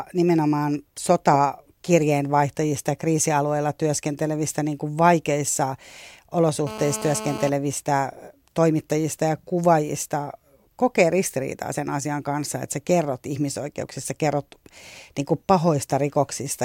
nimenomaan sotaa kirjeenvaihtajista, kriisialueilla työskentelevistä, niin kuin vaikeissa olosuhteissa työskentelevistä toimittajista ja kuvaajista kokee ristiriitaa sen asian kanssa, että sä kerrot ihmisoikeuksissa, kerrot niin kuin pahoista rikoksista